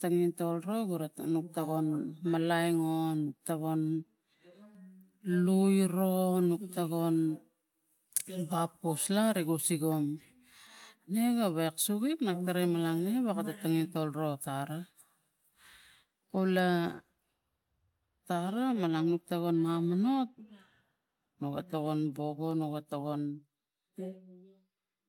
tangintol ro gura tongun kava malaing ong van lui ro nuk tagon bapulsa rigu sigon ne gawek sugi nuk taraim malang ne wakata tangintol ro tara kula tara manang tagon mamuno nu ga tokon boko nu ga tongan